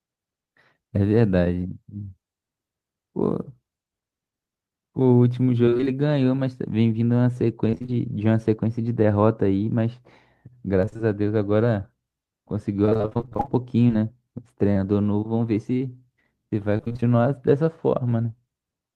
É verdade. Pô, pô, o último jogo ele ganhou, mas tá- vem vindo uma sequência de, de uma sequência de derrota aí, mas graças a Deus agora conseguiu alavancar um pouquinho, né? Esse treinador novo, vamos ver se, se vai continuar dessa forma, né?